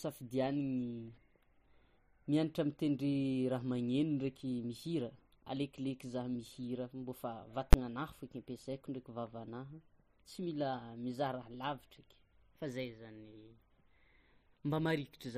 ampisafidianana miagnatra mitendry raha magneno ndreky mihira alekileky zah mihira mbô fa vatananah fôgna ty ampiasaiko ndreky vavanah tsy mila mizaha raha lavitry eky fa zay zany mba marikitry